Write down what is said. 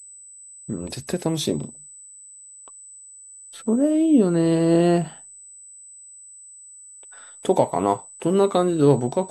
うん、絶対楽しいもん。それいいよね。とかかな。どんな感じで、僕は